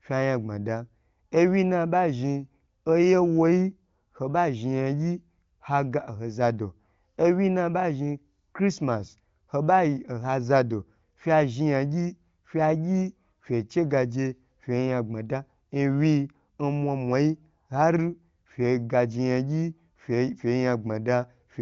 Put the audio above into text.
fya yan gbmada oya woyi hoba zhi yan gyi hago oha zado owyi naba zhni christmas ho ba yi oha zado fye zhni yangyi fe gye fe chegaje fe yan gbmada nwiyi n mwa mwa yi ar fe ga je yangyi fe fe yan gba da fe